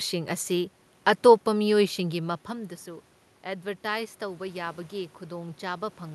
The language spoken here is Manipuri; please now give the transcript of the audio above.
ꯑꯁꯤ ꯑꯇꯣꯞꯄ ꯃꯤꯑꯣꯏꯁꯤꯡꯒꯤ ꯃꯐꯝꯗꯁꯨ ꯑꯦꯠꯕꯔꯇꯥꯏꯁ ꯇꯧꯕ ꯌꯥꯕꯒꯤ ꯈꯨꯗꯣꯡ ꯆꯥꯕ ꯐꯪꯕ